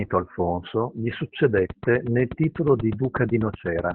Alfonso gli succedette nel titolo di duca di Nocera.